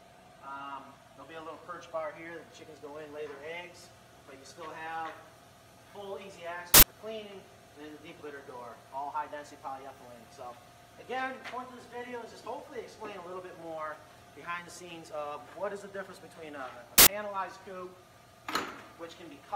um, there'll be a little perch bar here that the chickens go in and lay their eggs, but you still have full easy access for cleaning, and then the deep litter door, all high density polyethylene. So again, the point of this video is just hopefully explain a little bit more behind the scenes of what is the difference between a, a panelized coop, which can be